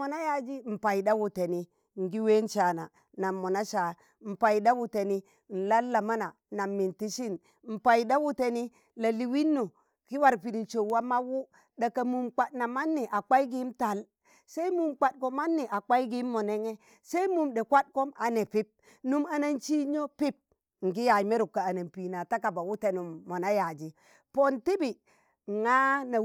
mo na yaazi npaiɗa wateini, ngi ween sạana nam mo na sạa, n'paiɗa wuteni n'lal la mana nam min tisin, npaiɗa ɗa wuteni la'liino ki war pidi seo wan mawu ɗaga mum kwadno ma a kwaijim tal se mum kwadna manni a kwaijim mo nenge sai mum de kwadkom a ne pip num anan siijno pip ngi yaaz meruk ka anampiina ta kaba wutenum mo na yaazi, pon tibi nga na